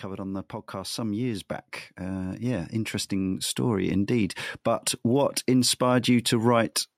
covered on the podcast some years back. Uh, yeah, interesting story indeed. But what inspired you to write